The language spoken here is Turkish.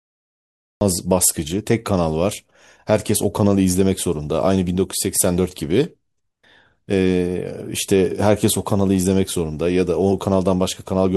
inanılmaz baskıcı. Tek kanal var. Herkes o kanalı izlemek zorunda. Aynı 1984 gibi. E, işte herkes o kanalı izlemek zorunda ya da o kanaldan başka kanal